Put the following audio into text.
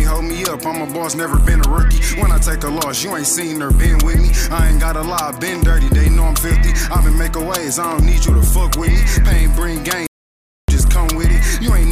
hold me up, I'm a boss, never been a rookie. When I take a loss, you ain't seen or been with me. I ain't got a lie, been dirty, they know I'm filthy. i been making ways, I don't need you to fuck with me. Pain bring gain, just come with it. You ain't